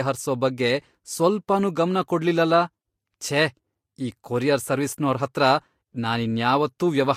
ಬಗೆಹರ್ಸೋ ಬಗ್ಗೆ ಸ್ವಲ್ಪನೂ ಗಮ್ನ ಕೊಡ್ಲಿಲ್ಲಲ.. ಛೇ, ಈ ಕೊರಿಯರ್ ಸರ್ವಿಸ್ನೋರ್ಹತ್ರ ನಾನಿನ್ಯಾವತ್ತೂ